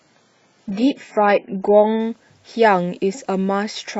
Deep Fried Ngoh Hiang is a must